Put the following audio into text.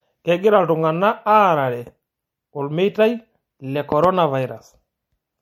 Kegira ltung'ana aarare olmeita le koronavirus